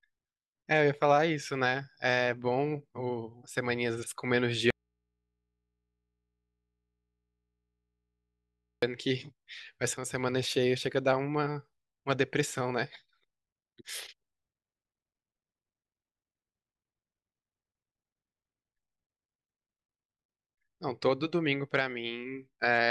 É, eu ia falar isso, né? É bom o as semaninhas com menos dias sabendo que vai ser uma semana cheia, chega a dar uma, uma depressão, né? Não, todo domingo pra mim é